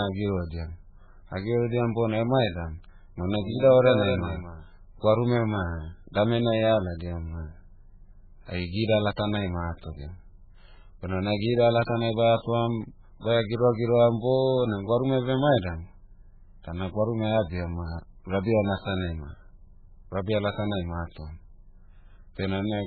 a'girodiam. A'girodiam bona maedam, ma na gida orenai ma, gwarume ma, damenai a'aladiam ma, hai gida latanai ma a'atodiam. Bona na gida latanai ba atoam, baia giroa giroam bona gwarume beh maedam, da na gwarume a'abiam ma, rabia latanai ma- rabia latanai ma a'atoam. Toh ena na